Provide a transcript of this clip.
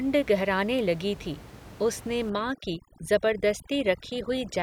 गहराने लगी थी, उसने मां की, ज़बरदस्ती रखी हुई